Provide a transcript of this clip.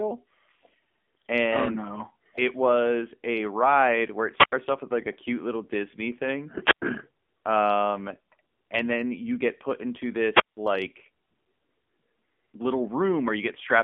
oh, and oh no, it was a ride where it starts off with like a cute little Disney thing, um, and then you get put into this like little room where you get strapped